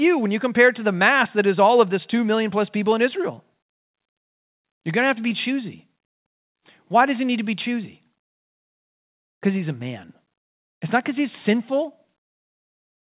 few when you compare it to the mass that is all of this 2 million plus people in Israel. You're going to have to be choosy. Why does he need to be choosy? Because he's a man. It's not because he's sinful.